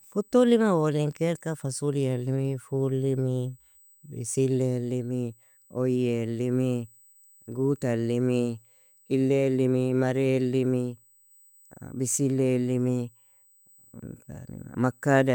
Futtolimi, owlin kailka, fasuliyalimi, fulimi, bisilelimi, oyealimi, gutalimi, illealim, marelimi, bisilelimi, makadalimi,